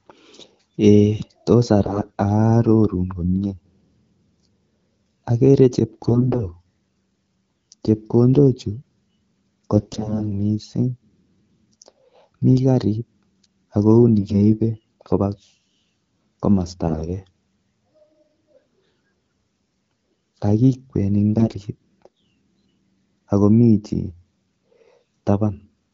Tos arorun komye, akere chepkondok akomii karit ako uni kiibe koba masta age akakikwen eng karit ako mi chi taban